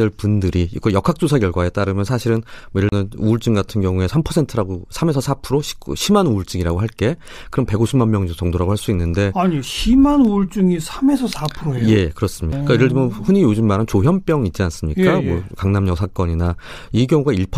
될 분들이 이거 역학조사 결과에 따르면 사실은 뭐 예를 들면은 우울증 같은 경우에 3%라고 3에서 4% 심한 우울증이라고 할게 그럼 150만 명 정도라고 할 수 있는데 아니 심한 우울증이 3에서 4%예요? 예 그렇습니다. 그러니까 예를 들면 흔히 요즘 말하는 조현병 있지 않습니까? 예, 예. 뭐 강남역 사건이나 이 경우가